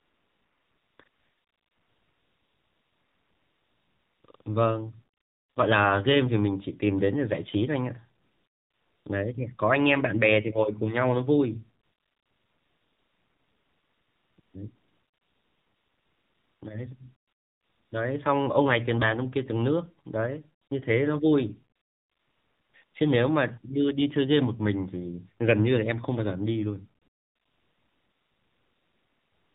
vâng gọi là game thì mình chỉ tìm đến để giải trí thôi anh ạ đấy thì có anh em bạn bè thì ngồi cùng nhau nó vui đấy đấy, đấy xong ông này tiền bàn ông kia tiền nước đấy như thế nó vui chứ nếu mà như đi chơi game một mình thì gần như là em không bao giờ em đi luôn